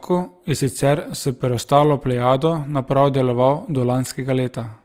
je sicer s preostalo plejado naprav deloval do lanskega leta.